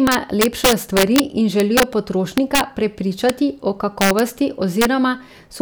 lepšajo stvari in želijo potrošnika prepričati o kakovosti oziroma